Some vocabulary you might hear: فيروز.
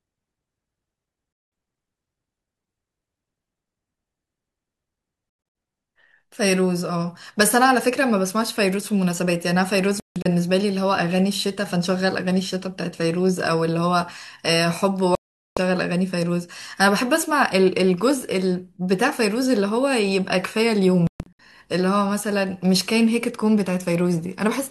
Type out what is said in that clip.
فيروز اه بس انا على فكره ما بسمعش فيروز في مناسبات يعني انا فيروز مش بالنسبه لي اللي هو اغاني الشتاء فنشغل اغاني الشتاء بتاعت فيروز او اللي هو آه، حب ووجع فنشغل اغاني فيروز انا بحب اسمع ال- الجزء ال- بتاع فيروز اللي هو يبقى كفايه اليومي اللي هو مثلا مش كاين هيك تكون بتاعت فيروز دي انا بحس